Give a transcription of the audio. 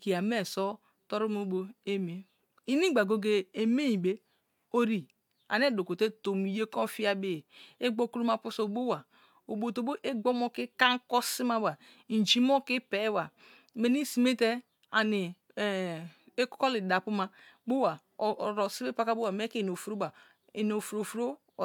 ame so toru mebo emi ma goa goye gaye emeim be orn ave duten te town ye kron taja be ye igbu kuno ama apuso obowa ibote bo igbo me oke kam mosi mawa inji me oki penwa meni sime te ami ikoli ida apuma bowa oto sebi patham bowa mie ke ina ofuro ba ina ofuro turo